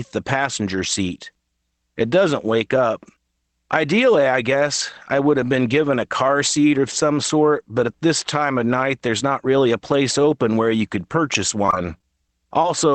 the passenger seat. It doesn't wake up. Ideally, I guess, I would have been given a car seat of some sort, but at this time of night, there's not really a place open where you could purchase one. Also,